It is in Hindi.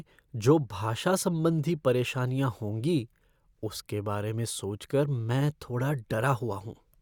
जो भाषा संबंधी परेशानियाँ होंगी उसके बारे में सोच कर मैं थोड़ा डरा हुआ हूँ।